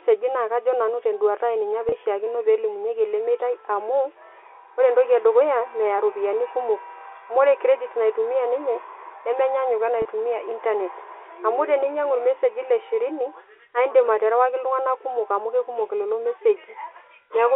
ormeseji naa kajo nanu tenduata ai , ninye apa ishiaakino nelimunyieki ele meitai amu ore entoki edukuya , meya iropiyiani kumok , ore credit naitumia ninye nemenyaanyuk wenaitumia internet . Amu teninyiangu irmeseji le shirini naa indim aterewaki iltunganak kumok amu kekumok lelo meseji , niaku